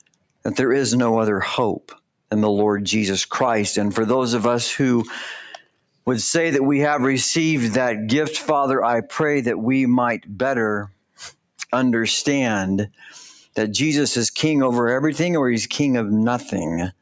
that there is no other hope and the Lord Jesus Christ. And for those of us who would say that we have received that gift, Father, I pray that we might better understand that Jesus is king over everything or he's king of nothing.